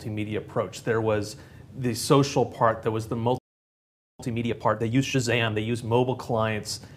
multimedia approach. There was the social part, there was the multimedia part. They used Shazam, they used mobile clients,